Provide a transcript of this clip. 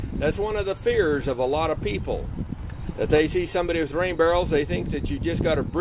That's one of the fears of a lot of people. That they see somebody with rain barrels, they think that you just got a